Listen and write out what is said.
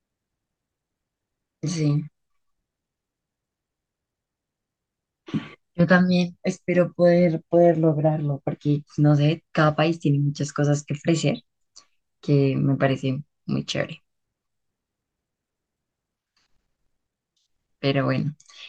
sí. Yo también espero poder, poder lograrlo porque, no sé, cada país tiene muchas cosas que ofrecer que me parece muy chévere. Pero bueno,